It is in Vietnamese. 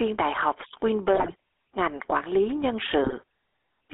viên đại học Swinburne, ngành quản lý nhân sự.